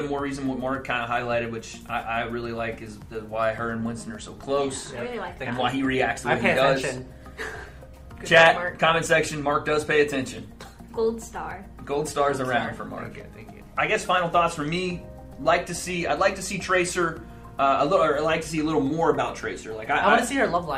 more reason what Mark kind of highlighted, which I, I really like, is the, why her and Winston are so close, yeah, I really like and that. why he reacts the way I pay he attention. does. Good Chat, comment section. Mark does pay attention. Gold star. Gold stars Gold around star. for Mark. Thank you, thank you. I guess final thoughts for me. Like to see. I'd like to see Tracer. Uh, a little. Or I'd like to see a little more about Tracer. Like I, I want to see her love life.